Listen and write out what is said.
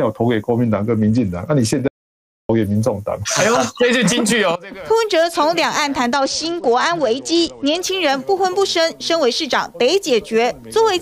投给国民党跟民进党，那你现在投给民众党。哎呦，这句京剧哦。柯文哲从两岸谈到新国安危机，年轻人不婚不生，身为市长得解决，作为